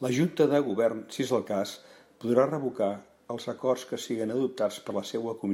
La junta de govern, si és el cas, podrà revocar els acords que siguen adoptats per la seua